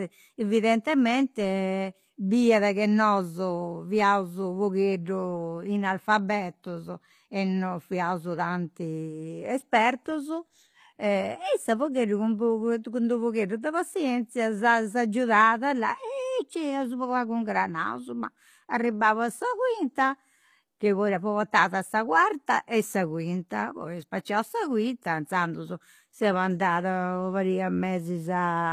evidentemente biiat che nosu fiaus u' pogheddu inalfabetus e non tanti espertus. E issa u' pogheddu cund'unu pogheddu de passienzia s'agiudada, là. E aici eus pagu pagu ingranau. Ma arribaus a sa cuinta, che poi dd'apu portat a sa cuarta e sa cuinta poi spaciau sa cuinta inzandus seu andada una pariga 'e mesis a